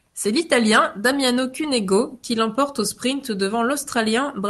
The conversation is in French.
C'est l'Italien Damiano Cunego qui l'emporte au sprint devant l'Australien